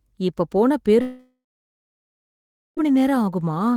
இப்பப் போன பேருந்துக்குப் மணி நேரம் ஆகுமா?